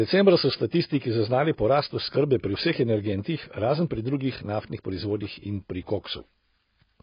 Decembra so statistiki zaznali porast oskrbe pri vseh energentih, razen pri drugih naftnih proizvodih in pri koksu.